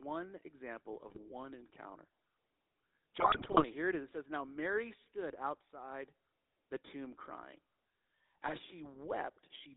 one example of one encounter. John 20, here it is. It says, Now Mary stood outside the tomb crying. As she wept, she